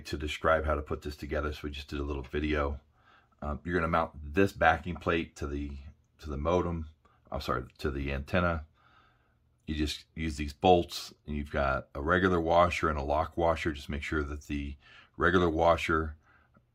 to describe how to put this together. So we just did a little video. Um, you're going to mount this backing plate to the, to the modem. I'm sorry, to the antenna you just use these bolts and you've got a regular washer and a lock washer. Just make sure that the regular washer